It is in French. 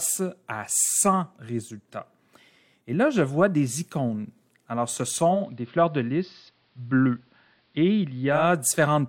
à 100 résultats. Et là, je vois des icônes. Alors, ce sont des fleurs de lys bleues. Et il y a différentes